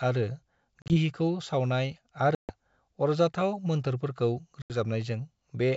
आरो गिहिखौ सावनाय आरो आरजाथाव मोन्थोरफोरखौ रोजाबनायजों बे